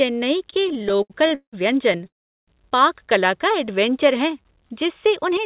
चेन्नई के लोकल व्यंजन पाक कला का एडवेंचर हैं जिससे उन्हें जितना भी खा लो,